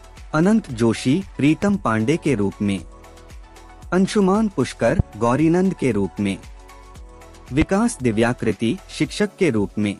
अनंत जोशी प्रीतम पांडे के रूप में अंशुमान पुष्कर गौरीनंद के रूप में विकास दिव्याकृति शिक्षक के रूप में